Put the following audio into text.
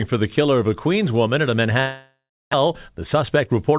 for the killer of a Queens woman at a Manhattan hotel. The suspect reportedly